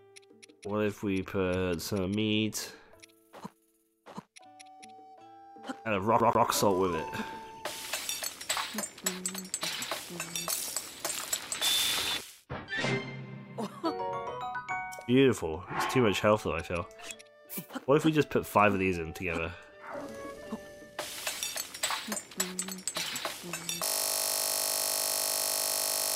what if we put some meat and a rock salt with it? Beautiful. It's too much health though, I feel. What if we just put five of these in together?